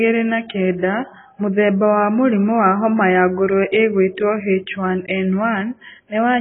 igĩrĩ na kenda, mũthemba wa mũrimũ wahoma ya ngũrwe ĩgwĩto H1N1 nĩ